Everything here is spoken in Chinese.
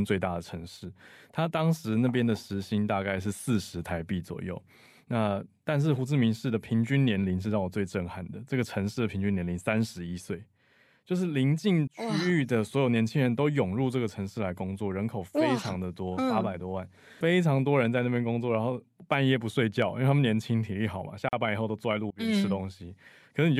最大的城市，他当时那边的时薪大概是四十台币左右。那但是胡志明市的平均年龄是让我最震撼的，这个城市的平均年龄三十一岁。就是临近区域的所有年轻人都涌入这个城市来工作，人口非常的多，八百多万，非常多人在那边工作，然后半夜不睡觉，因为他们年轻体力好嘛，下班以后都坐在路边吃东西，可是你就